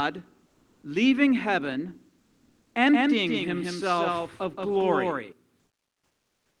leaving heaven, emptying himself of glory